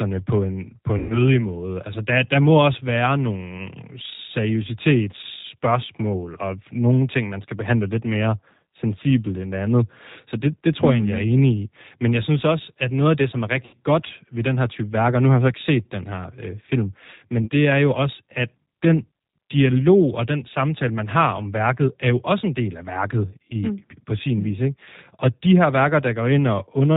på en, på en måde. Altså, der, der må også være nogle seriøsitetsspørgsmål og nogle ting, man skal behandle lidt mere sensibelt end andet. Så det, det tror jeg egentlig, jeg er mm. enig i. Men jeg synes også, at noget af det, som er rigtig godt ved den her type værker, nu har jeg så ikke set den her øh, film, men det er jo også, at den dialog og den samtale, man har om værket, er jo også en del af værket i, mm. på sin vis. Ikke? Og de her værker, der går ind og